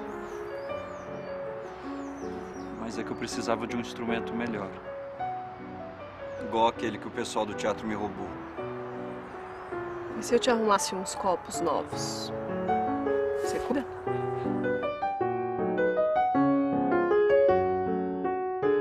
Mas é que eu precisava de um instrumento melhor. Igual aquele que o pessoal do teatro me roubou. E se eu te arrumasse uns copos novos? Você cuida?